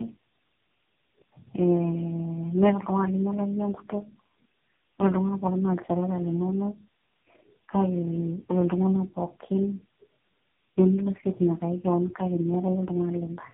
meeta oltungani linyialaki iyie enkutuk, ore iltunganak pookin naa ilchoreta linono kake ore iltunganak pookin nimilo sii atinyikaki kewon kake meeta iyie oltungani limba.